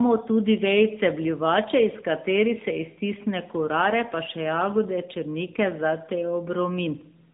tudi vejice bljuvače, iz katerih se iztisne kurare, pa še jagode črnike za teobromin ...